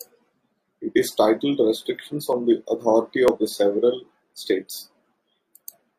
It is titled, Restrictions on the Authority of the Several States.